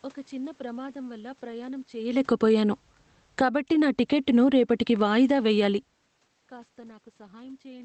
ఒక చిన్న ప్రమాదం వల్ల ప్రయాణం చేయలేకపోయాను, కాబట్టి నా టికెట్టును రేపటికి వాయిదా వేయాలి. కాస్త నాకు సహాయం చెయ్యండి